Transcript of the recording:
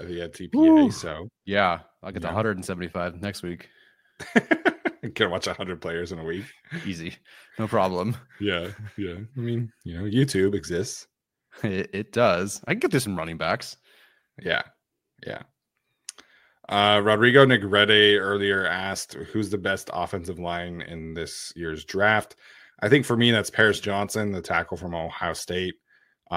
the uh, TPA. Woo. So yeah, I'll get yeah. to 175 next week. Can watch 100 players in a week. Easy, no problem. yeah, yeah. I mean, you know, YouTube exists. It, it does. I can get through some running backs. Yeah, yeah. Uh, Rodrigo Negrete earlier asked, "Who's the best offensive line in this year's draft?" I think for me, that's Paris Johnson, the tackle from Ohio State.